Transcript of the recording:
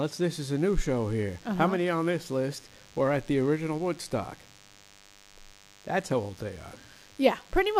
let's. This is a new show here. Uh-huh. How many on this list were at the original Woodstock? That's how old they are. Yeah, pretty